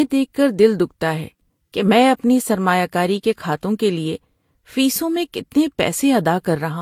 دیکھ کر دل دکھتا ہے کہ میں اپنے سرمایہ کاری کے کھاتوں کے لیے فیسوں میں کتنے پیسے ادا کر رہا